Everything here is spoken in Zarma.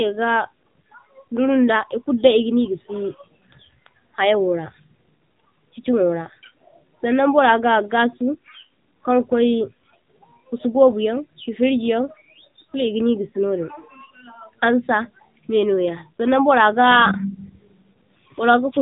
e’ga durunda e’kuldai e’gani gisi hayawora kichinwora, sannaŋ burra ga gasu kaŋ kwai kusu gobuyaŋ da firjiyaŋ kulu e’gani gisi nodin, amsa mainoya. Sannaŋ burraga burraga